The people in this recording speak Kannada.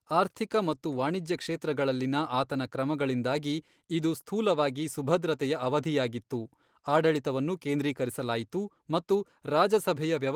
ಆರ್ಥಿಕ ಮತ್ತು ವಾಣಿಜ್ಯ ಕ್ಷೇತ್ರಗಳಲ್ಲಿನ ಆತನ ಕ್ರಮಗಳಿಂದಾಗಿ, ಇದು ಸ್ಥೂಲವಾಗಿ ಸುಭದ್ರತೆಯ ಅವಧಿಯಾಗಿತ್ತು, ಆಡಳಿತವನ್ನು ಕೇಂದ್ರೀಕರಿಸಲಾಯಿತು ಮತ್ತು ರಾಜಸಭೆಯ